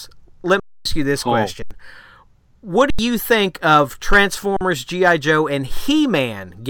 let ask you this oh. question: what you think of Transformers, G.I. Joe, and He Man